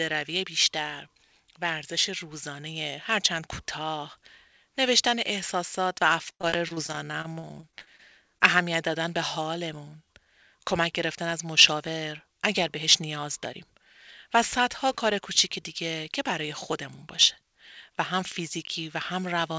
روی بیشتر، ورزش روزانه هرچند کوتاه، نوشتن احساسات و افکار روزانمون، اهمیت دادن به حالمون، کمک گرفتن از مشاور اگر بهش نیاز داریم و صدها کار کوچیک دیگه که برای خودمون باشه و هم فیزیکی و هم روانی